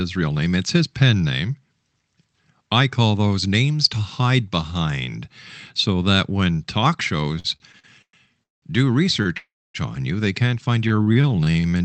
his real name. It's his pen name. I call those names to hide behind so that when talk shows do research on you, they can't find your real name and